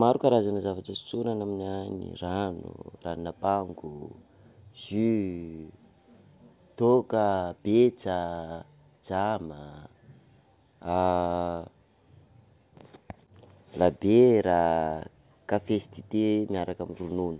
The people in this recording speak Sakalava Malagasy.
karazana zavatra sotroina any aminay any: rano, ranon'ampango, jus, toaka, betsa, dzama, labiera, kafé sy dité miaraka amin'ny ronono.